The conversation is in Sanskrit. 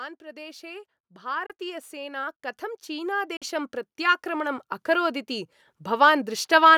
गल्वान्प्रदेशे भारतीयसेना कथं चीनादेशम् प्रत्याक्रमणम् अकरोदिति भवान् दृष्टवान्